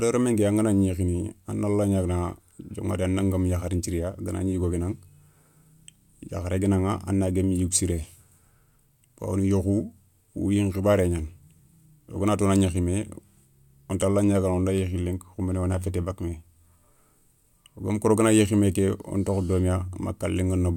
hadama remmen nké angagni yékhini andala gnaga dioηadi a na nguémou yakharin thiré ya ganagni yougo geunaηa yakharé geunaηa a na gueumou yougou siré, bawoni yeukhou wouyi nkhibaré gnani. Wo ganato na gnékhimé wontala gnagana wonda yékhi lenki khoumbané wona fété bakamé. wogama kori wogana yékhimé wontokho doméya ma kalen gano